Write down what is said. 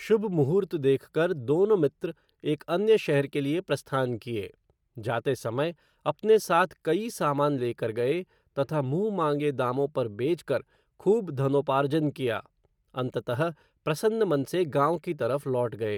शुभ मुहूर्त देखकर, दोनों मित्र एक अन्य शहर के लिए प्रस्थान किये. जाते समय, अपने साथ कई सामान लेकर गये, तथा मुँहमाँगे दामों पर बेचकर, खूब धनोपार्जन किया. अंततः, प्रसन्न मन से गाँव की तरफ़ लौट गये.